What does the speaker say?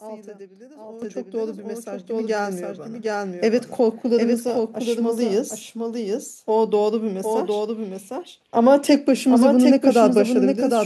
alt edebiliriz. O çok doğru bir mesaj gibi gelmiyor bana. Evet korkularımızı aşmalıyız. O doğru bir mesaj. Ama tek başımıza bunu ne kadar başarabiliriz?